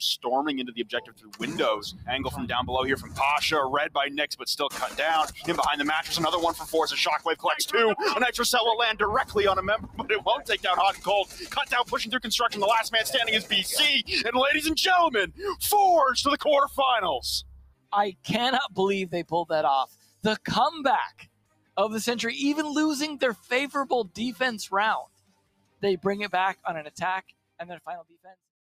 storming into the objective through windows. Angle from down below here from Pasha. Red by Nix, but still cut down. In behind the mattress, another one for forZe. A Shockwave collects two. A Nitro Cell will land directly on a member, but it won't take down Hotancold. Cut down, pushing through construction. The last man standing is BC. And ladies and gentlemen, forZe to the quarterfinals. I cannot believe they pulled that off. The comeback of the century, even losing their favorable defense round. They bring it back on an attack and then final defense.